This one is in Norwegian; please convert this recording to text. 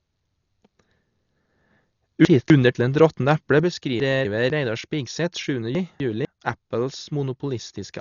Under tittelen "Et råttent eple" beskriver Reidar Spigseth sjuende juli Apples monopolistiske